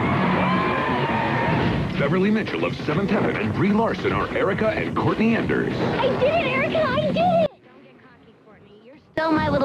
Beverly Mitchell of 7th Heaven and Brie Larson are Erica and Courtney Enders. I did it, Erica! I did it! Don't get cocky, Courtney. You're still my little